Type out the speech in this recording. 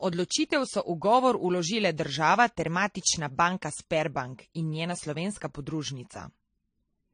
odločitev so ugovor vložile država ter matična banka Sberbank in njena slovenska podružnica.